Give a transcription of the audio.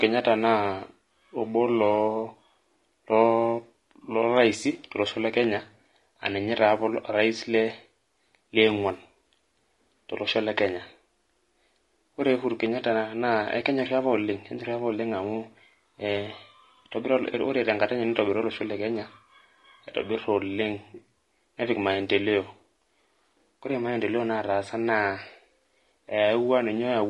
kenyata na obo loraisi tolosho lekenya aa ninye apa orai leonguan, ore uhuru Kenyata na kenyori apa oleng amu itobira olosho lekenya aitobir oleng nepik maendeleo koree maendeleo nataasa na eyawuo ninye